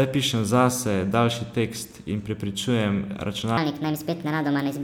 pišem zase, daljši tekst, in prepričujem računalnik, naj mi spet nenadoma ne